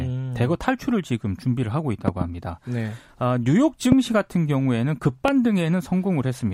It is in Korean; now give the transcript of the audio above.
음. 대거 탈출을 지금 준비를 하고 있다고 합니다. 네. 아, 뉴욕 증시 같은 경우에는 급반등에는 성공을 했습니다.